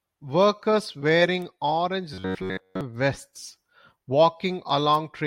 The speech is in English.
Workers wearing orange reflective vests walking along train